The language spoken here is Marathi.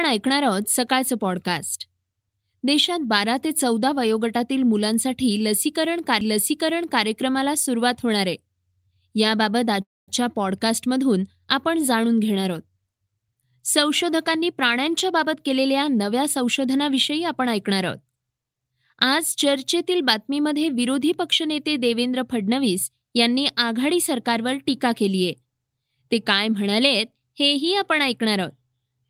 ऐकणार आहोत सकाळचं पॉडकास्ट देशात बारा ते चौदा वयोगटातील मुलांसाठी लसीकरण कार्यक्रमाला सुरुवात होणार आहे याबाबत आजच्या पॉडकास्टमधून आपण जाणून घेणार आहोत संशोधकांनी प्राण्यांच्या बाबत केलेल्या नव्या संशोधनाविषयी आपण ऐकणार आहोत आज चर्चेतील बातमीमध्ये विरोधी पक्षनेते देवेंद्र फडणवीस यांनी आघाडी सरकारवर टीका केली आहे ते काय म्हणालेत हेही आपण ऐकणार आहोत